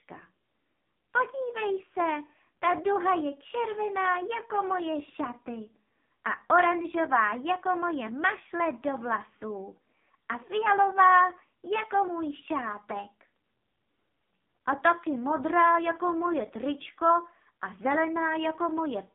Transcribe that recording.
Podívej se, ta duha je červená jako moje šaty a oranžová jako moje mašle do vlasů a fialová jako můj šátek. A taky modrá jako moje tričko a zelená jako moje